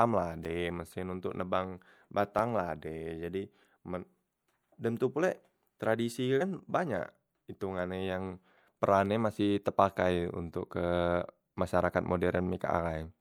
la de mesen ontok nebang batang la ade, jadi men dem tu pulek tradisi e kan banyak itungan e yang peran e masih tepakai untok ke masyarakat moderen me kak ahai,